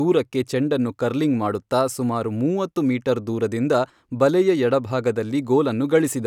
ದೂರಕ್ಕೆ ಚೆಂಡನ್ನು ಕರ್ಲಿಂಗ್ ಮಾಡುತ್ತ ಸುಮಾರು ಮೂವತ್ತು ಮೀಟರ್ ದೂರದಿಂದ ಬಲೆಯ ಎಡಭಾಗದಲ್ಲಿ ಗೋಲನ್ನು ಗಳಿಸಿದರು.